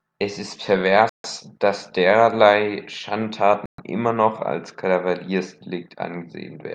Es ist pervers, dass derlei Schandtaten immer noch als Kavaliersdelikt angesehen